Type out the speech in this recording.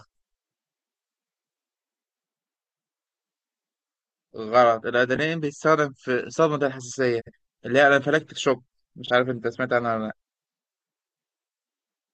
غلط الأدرينالين بيستخدم في صدمة الحساسية اللي هي الانفلاكتيك شوك مش عارف انت سمعت عنها ولا لأ